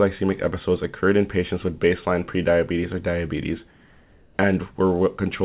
hyperglycemic episodes occurred in patients with baseline prediabetes or diabetes and were controlled